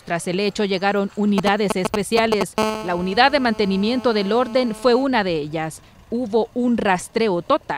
Tras el hecho llegaron unidades especiales. La unidad de mantenimiento del orden fue una de ellas. Hubo un rastreo total